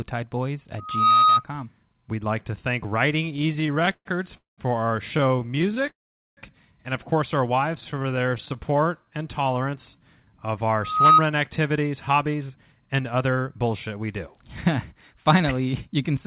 lowtideboyz at gmail.com. We'd like to thank RidingEasy Records for our show music, and of course, our wives for their support and tolerance of our swim run activities, hobbies, and other bullshit we do. Finally, you can